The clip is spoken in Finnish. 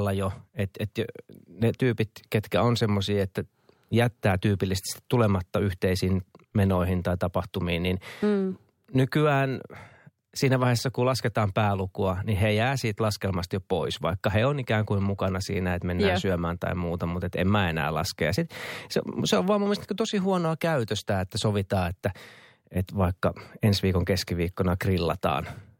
jo. Että et ne tyypit, ketkä on semmoisia, että jättää tyypillisesti tulematta yhteisiin menoihin tai tapahtumiin, niin mm. nykyään – siinä vaiheessa, kun lasketaan päälukua, niin he jää siitä laskelmasta jo pois, vaikka he on ikään kuin mukana siinä, että mennään yeah. syömään tai muuta, mutta et en mä enää laskea. Sit se, se on vaan mun mielestä niin tosi huonoa käytöstä, että sovitaan, että, että vaikka ensi viikon keskiviikkona grillataan.